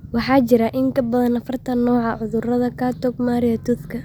Waxaa jira in ka badan afartaan nooc oo ah cudurka Charcot Marie Toothka.